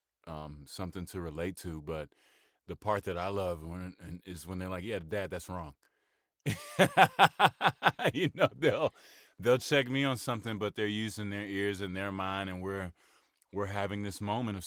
um, something to relate to. But the part that I love is when, is when they're like, "Yeah, Dad, that's wrong." you know, they'll they'll check me on something, but they're using their ears and their mind, and we're we're having this moment of